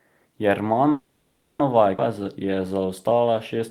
Jermanova je zaostala šest